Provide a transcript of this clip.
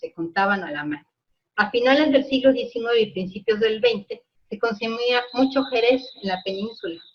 se contaban a la mano. A finales del siglo XIX y principios del XX, se consumía mucho jerez en la península.